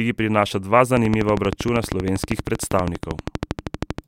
ligi prinaša dva zanimiva obračuna slovenskih predstavnikov.